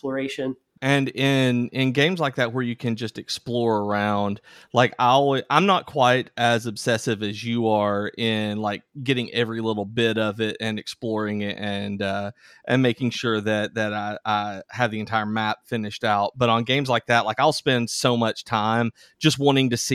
exploration and in in games like that where you can just explore around like i i'm not quite as obsessive as you are in like getting every little bit of it and exploring it and uh and making sure that that i i have the entire map finished out but on games like that like i'll spend so much time just wanting to see